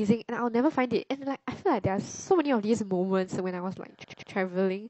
and I will never find it and like I feel like there are so many of these moments when I was like travelling